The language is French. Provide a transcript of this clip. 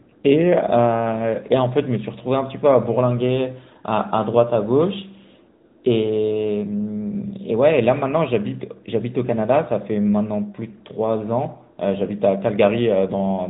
Et, euh, et en fait, je me suis retrouvé un petit peu à bourlinguer à, à droite, à gauche. Et, hum, et ouais, et là maintenant, j'habite, j'habite au Canada. Ça fait maintenant plus de trois ans. Euh, j'habite à Calgary, euh, dans,